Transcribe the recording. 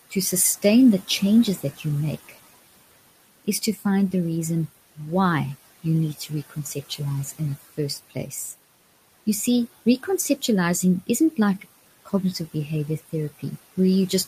to sustain the changes that you make, is to find the reason why you need to reconceptualize in the first place. You see, reconceptualizing isn't like cognitive behavior therapy, where you just